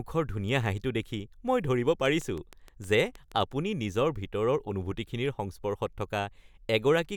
মুখৰ ধুনীয়া হাঁহিটো দেখি মই ধৰিব পাৰিছো যে আপুনি নিজৰ ভিতৰৰ অনুভূতিখিনিৰ সংস্পৰ্শত থকা এগৰাকী